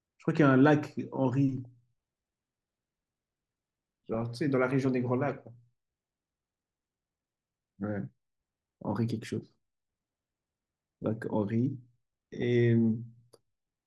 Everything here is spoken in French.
Je crois qu'il y a un lac Henri. Genre, tu sais, dans la région des Grands Lacs. quoi. Ouais. Henri quelque chose. Lac Henri. Et